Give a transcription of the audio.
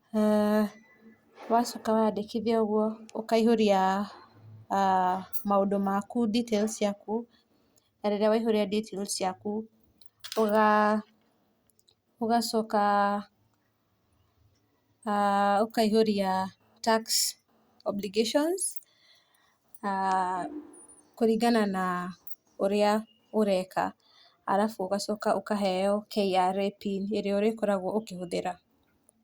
,wacoka wandĩkithia ũguo ũkahiũria [uhh]maũndũ maku details ciaku na rĩrĩa ũgacoka[uhh] ũkaihũria tax obligation[uhh]kũringana na ũrĩa ũreka arabu ũgacoka ũkaheo KRA pin ĩrĩa ũgakorwa ũgĩhũthĩra.